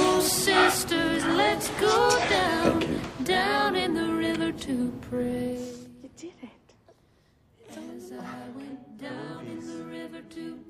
sisters, let's go down. Down in the river to pray. You did it as I went down in the river to